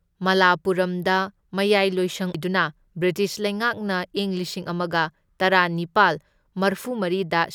ꯃꯥꯂꯥꯄꯨꯔꯝꯗ ꯃꯌꯥꯏꯂꯣꯏꯁꯪ ꯑꯣꯏꯗꯨꯅ ꯕ꯭ꯔꯤꯇꯤꯁ ꯂꯩꯉꯥꯛꯅ ꯏꯪ ꯂꯤꯁꯤꯡ ꯑꯃꯒ ꯇꯔꯥꯅꯤꯄꯥꯜ ꯃꯔꯐꯨꯃꯔꯤꯗ